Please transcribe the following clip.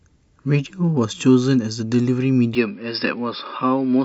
radio was chosen as the delivery medium as that was how most